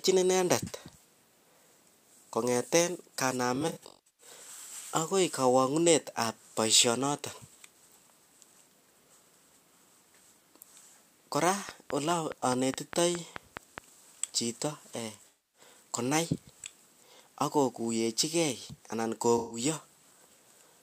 inendet kongete kanamet akoi kawangunet ab boisyonoton kora olanetitei chito konai ako kuyo